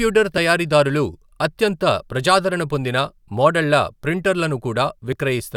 Computer తయారీదారులు అత్యంత ప్రజాదరణ పొందిన మోడళ్ల ప్రింటర్లను కూడా విక్రయిస్తారు.